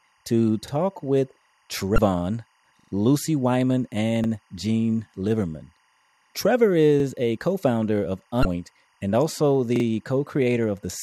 to talk with Trevor Vaughn, Lucy Wyman, and Gene Liverman. Trevor is a co founder of Onyx Point and also the co creator of the